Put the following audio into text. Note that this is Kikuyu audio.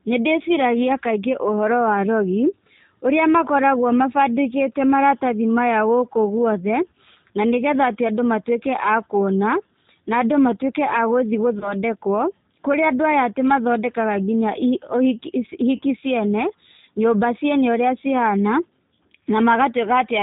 nĩndĩciragia kaingĩ ũhoro wa arogi, ũrĩa makoragwo mabandĩkĩte maratathi maya gũkũ guothe, nanĩgetha atĩ andũ matwĩke a kuona, na nadũ amtwĩke a gũthiĩ gũthondekwo, kũrĩa andũ aya atĩ mathondekaga nginya i ũhiki hiki ciene, nyũmba ciene ũrĩa cihana, na magatwĩka atĩ